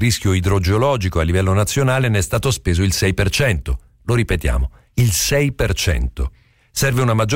rischio idrogeologico a livello nazionale ne è stato speso il 6%. Lo ripetiamo, il 6%. Serve una maggiore